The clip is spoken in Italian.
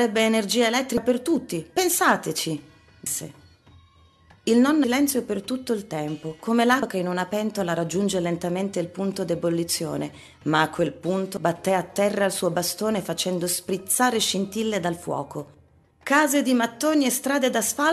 sarebbe energia elettrica per tutti. Pensateci, disse. Il nonno silenzio per tutto il tempo, come l'acqua che in una pentola raggiunge lentamente il punto d'ebollizione, ma a quel punto batté a terra il suo bastone facendo sprizzare scintille dal fuoco. Case di mattoni e strade d'asfalto